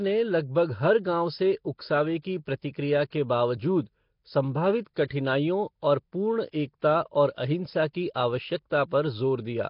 ने लगभग हर गाँव से उकसावे की प्रतिक्रिया के बावजूद संभावित कठिनाइयों और पूर्ण एकता और अहिंसा की आवश्यकता पर जोर दिया।